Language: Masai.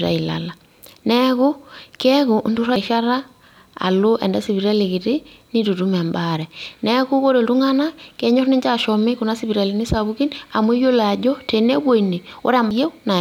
oitayu ilala , neaku keaku inturarie erishata alo enda sipitali kiti nitu itum embaare . neaku ore iltunganak kenyor ninche ashomi kuna sipitalini sapukin amu iyiolo ajo tenepuo ine ore embaare nayieu naa